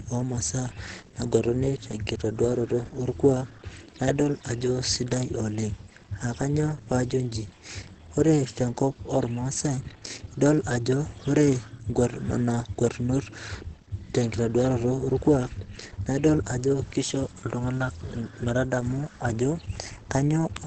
omasaa naguetuni tekitoduaro orkuak naa idol ajo sidai oooleng, naa kanyoo paa ajo ji ? Ore te kop ormaasai idol ajo ore guaunot nena guatunot te kituadorot orkuak, naa idol ajo kisho iltungana metadamu ajo kanyoo